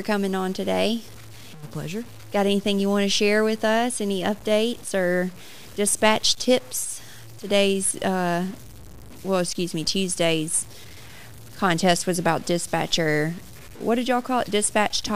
coming on today. My pleasure. Got anything you want to share with us? Any updates or dispatch tips? Today's, uh, well, excuse me, Tuesday's contest was about dispatcher. What did y'all call it? Dispatch Top,